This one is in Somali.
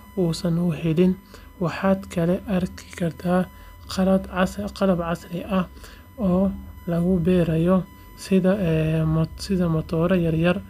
uusan u gelin waxaad kaloo arki kartaa qalab casri ah oo lagu beerayo sida matooro yaryar